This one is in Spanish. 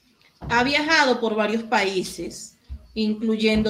Ha viajado por varios países, incluyendo